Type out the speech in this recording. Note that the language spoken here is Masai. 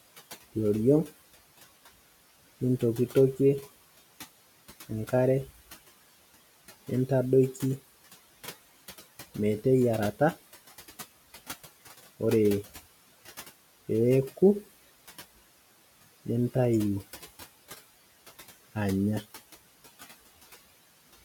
lionriong'.nintokitokie enkare nintadoki meteyiarata. ore pee eku nintayu anya.